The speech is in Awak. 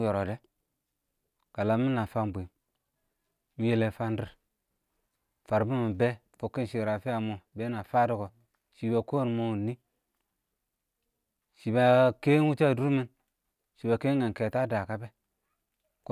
wɪɪ yɔrɔdɛ, kə ləm nə fəng bwɪm nɪ yɪlɛ fən dɪɪr, fərbɪnmɪn bɛɛ fʊkkɪn shɪrr ə fɪyə mɔɔ bɛ nə fədɔ kɔ, shɪ bə kɔɔn mɔ ɪng nɪɪ? shɪ bəkɛɛn wʊshɔ ə dʊrmɪn, shɪ bə kɛɛn-kɛɛn kɛto ə dəbɔ kɛ,